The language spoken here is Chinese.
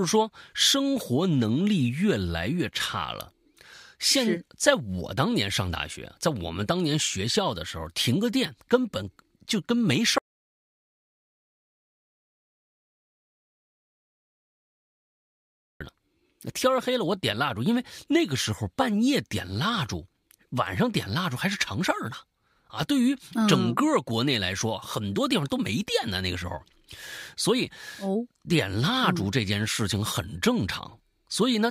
是说生活能力越来越差了。现在我当年上大学，在我们当年学校的时候，停个电根本就跟没事呢。天黑了，我点蜡烛，因为那个时候半夜点蜡烛，晚上点蜡烛还是常事儿呢。啊，对于整个国内来说，很多地方都没电呢。那个时候，所以哦，点蜡烛这件事情很正常。所以呢，